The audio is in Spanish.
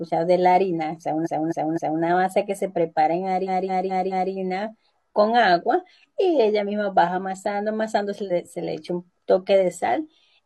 escuchado de la harina, o sea, una masa que se prepara en harina con agua y ella misma vas amasando, amasando, se le, se le echa un toque de sal